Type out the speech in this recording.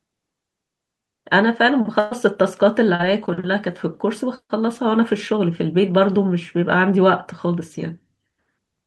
انا فعلا بخلص التاسكات اللي عليا كلها كانت في الكورس بخلصها وانا في الشغل في البيت برضو مش بيبقى عندي وقت خالص يعني